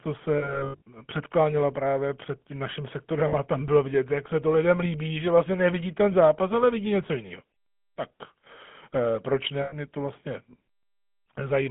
se předkláněla právě před tím naším sektorem a tam bylo vidět, jak se to lidem líbí, že vlastně nevidí ten zápas, ale vidí něco jiného. Tak proč ne? Mě to vlastně zajímat